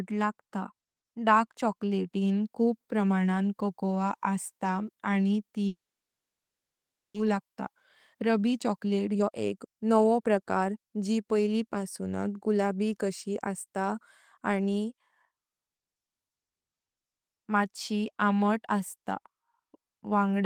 लागत, डार्क चॉकलेटें खूप प्रमाण कोको अस्तां आणि ती लागत। रूबी चॉकलेट यो एक नवे प्रकार जी पैली पासूनत गुलाबी, काशी असता आणि माथाही अमत असता वांगा